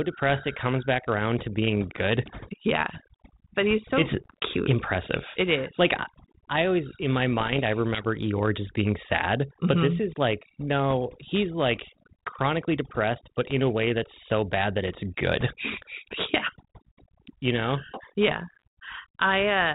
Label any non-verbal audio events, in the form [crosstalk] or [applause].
depressed it comes back around to being good. Yeah. But he's so it's cute. Impressive. It is. Like I, I always in my mind I remember Eeyore just being sad, but mm-hmm. this is like no, he's like chronically depressed, but in a way that's so bad that it's good. [laughs] yeah. You know? Yeah. I uh